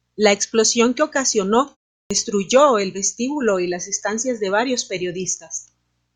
La explosión que ocasionó destruyó el vestíbulo y las estancias de varios periodistas.